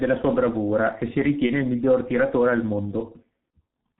della sua bravura, e si ritiene "il miglior tiratore al mondo".